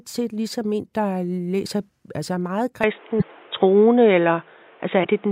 til ligesom en, der læser, altså meget kristen troende, eller altså det den